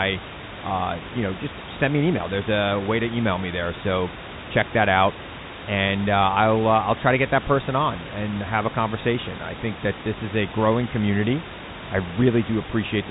my, uh, you know, just send me an email. There's a way to email me there. So check that out. And uh, I'll uh, I'll try to get that person on and have a conversation. I think that this is a growing community. I really do appreciate the